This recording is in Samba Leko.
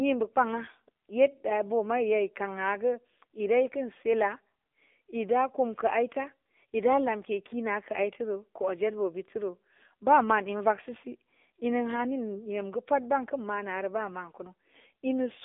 yinbu pangha yadda bu mai ye kan ha'agwu ldaikun sila lda kumka aita lda lamke kina kai turu ko ojebulbu turu ba man e vang sisi nnene hanin en yingu pat banku ma naru bama kunu inu